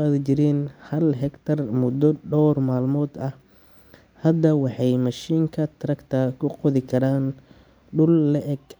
qodi jireen hal hektar muddo dhowr maalmood ah, hadda waxay mashiinka tractor ku qodi karaan dhul la eg